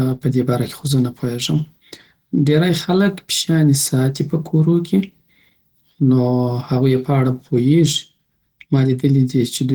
په دی باره کی خو زه نه پوییزم ډیری خلګ پشیانی ساتی په کورو کی، نو هغوی یی په اړه پوییږی مالیدلی دی چی